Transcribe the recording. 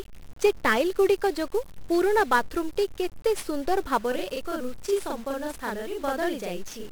ଯେ ଟାଇଲ୍ ଗୁଡ଼ିକ ଯୋଗୁଁ ପୁରୁଣା ବାଥରୁମଟି କେତେ ସୁନ୍ଦର ଭାବରେ ଏକ ରୁଚିସମ୍ପନ୍ନ ସ୍ଥାନରେ ବଦଳି ଯାଇଛି